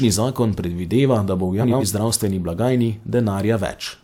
zakon predvideva, da bo v javni zdravstveni blagajni denarja več.